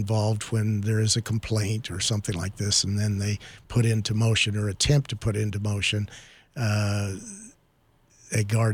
involved when there is a complaint or something like this, and then they put into motion or attempt to put into motion uh, a